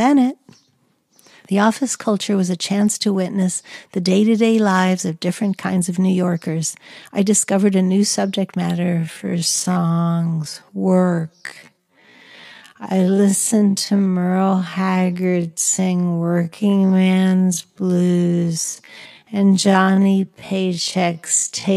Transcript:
Bennett. The office culture was a chance to witness the day to day lives of different kinds of New Yorkers. I discovered a new subject matter for songs, work, I listened to Merle Haggard sing Working Man's Blues and Johnny Paycheck's Take